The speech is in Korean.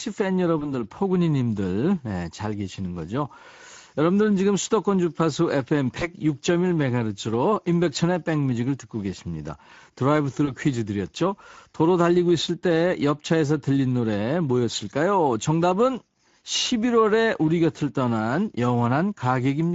씨 팬 여러분들 포근이님들 네, 잘 계시는 거죠? 여러분들은 지금 수도권 주파수 FM 106.1MHz로 인백천의 백뮤직을 듣고 계십니다. 드라이브 스루 퀴즈 드렸죠? 도로 달리고 있을 때 옆차에서 들린 노래 뭐였을까요? 정답은 11월에 우리 곁을 떠난 영원한 가객입니다.